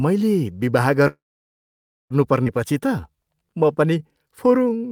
मैले विवाह गर्नुपर्ने भेटेपछि त म पनि फुरुङ्ग